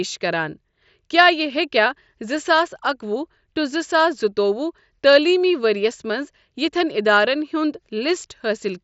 کَران کیاہ یہِ ہیٚکیا زٕ ساس اَکوُہ ٹو زٕ ساس زٕتووُہ تعلیٖمی ؤرۍ یَس منٛز یِتھؠن ادارَن ہُنٛد لِسٹ حٲصِل